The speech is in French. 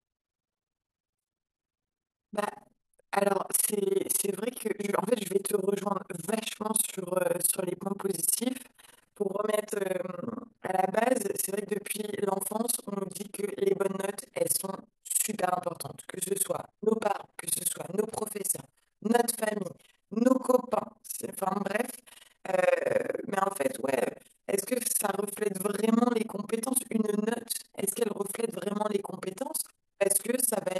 Bah, alors, c'est, c'est vrai que, je- en fait, je vais te rejoindre vachement sur, euh, sur les points positifs. Pour remettre, euh, à la base, c'est vrai que depuis l'enfance, on nous dit que les bonnes notes, elles sont super importantes. Que ce soit nos parents, que ce soit nos professeurs, notre famille, nos copains. C'est- Enfin, bref. Euh, mais en fait, ouais, est-ce que ça reflète vraiment les compétences? Une note, est-ce qu'elle reflète vraiment les compétences? Parce que ça va